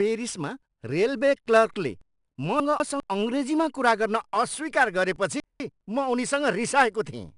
पेरिसमा railway क्लर्कले मसँग अङ्ग्रेजीमा कुरा गर्न अस्वीकार गरेपछि म उनीसँग रिसाएको थिएँ।